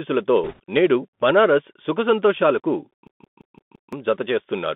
ఆశీస్సులతో నేడు బనారస్ సుఖసంతోషాలకు జతచేస్తున్నారు.